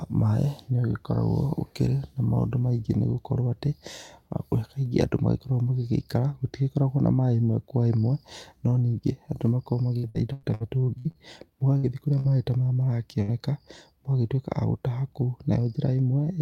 maĩ nĩ ũgĩkoragwo ũkĩrĩ na maũndũ maingĩ nĩ gũkorwo atĩ kaingĩ kũrĩa andũ magĩkoragwo magĩgĩikara gũtigĩkoragwo na maĩ ĩmwe kwa ĩmwe, no ningĩ andũ nĩ makoragwo magĩetha indo ta mĩtũngi, mũgagĩthiĩ kũrĩa maĩ ta maya marakĩoneka mũgagĩtuĩka a gũtaha kou, nayo njĩra ĩmwe